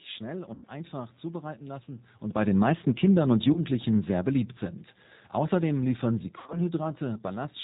schnell und einfach zubereiten lassen und bei den meisten Kindern und Jugendlichen sehr beliebt sind. Außerdem liefern sie Kohlenhydrate, Ballaststoffe,